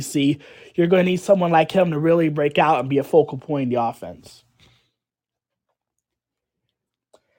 ACC, you're going to need someone like him to really break out and be a focal point in the offense.